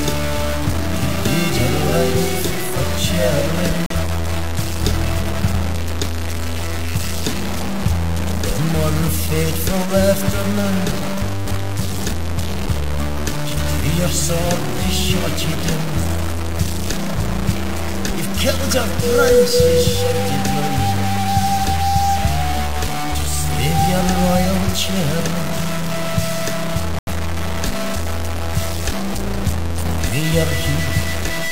Then one fateful afternoon You drew your sword, they shot you down You've killed your prince, you shouted, cherry Then we are hid